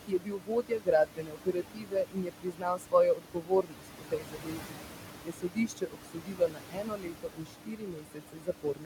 ki je bil vodja gradbene operative in je priznal svojo odgovornost v tej zadevi, je sodišče obsodilo na eno leto in štiri mesece zaporne